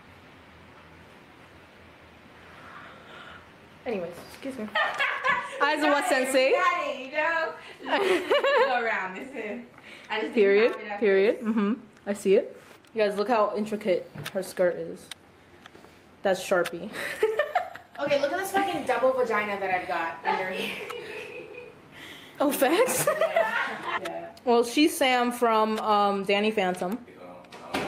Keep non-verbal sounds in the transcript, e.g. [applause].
Anyways, excuse me. Aizawa [laughs] sensei. Daddy, you know? go around. This is. I just period. Period. Mm hmm. I see it. You guys, look how intricate her skirt is. That's Sharpie. [laughs] okay, look at this fucking double vagina that I've got under here. Oh, facts? [laughs] Well, she's Sam from um, Danny Phantom.